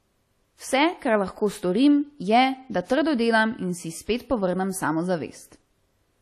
Vse, kar lahko storim, je, da trdo delam in si spet povrnem samozavest.